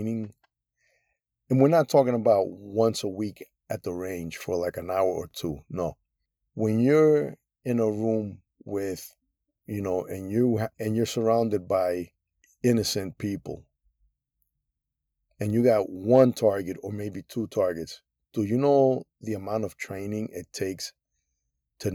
training? And we're not talking about once a week at the range for like an hour or two. No. When you're in a room with you know, and you and you're surrounded by innocent people, and you got one target or maybe two targets. Do you know the amount of training it takes to